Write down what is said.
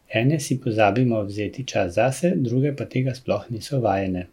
Ene si pozabimo vzeti čas zase, druge pa tega sploh niso vajene.